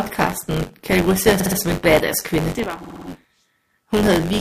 podcasten kategoriserer som en badass kvinde. Det var hun. Hun havde